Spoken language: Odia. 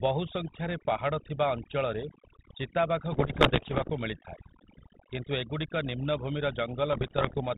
ବହୁ ସଂଖ୍ୟାରେ ପାହାଡ଼ ଥିବା ଅଞ୍ଚଳରେ ଚିତାବାଘଗୁଡ଼ିକ ଦେଖିବାକୁ ମିଳିଥାଏ, କିନ୍ତୁ ଏଗୁଡ଼ିକ ନିମ୍ନଭୂମିର ଜଙ୍ଗଲ ଭିତରକୁ